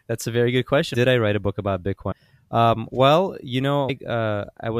That's a very good question. did I write a book about Bitcoin? Um, well, you know, uh, I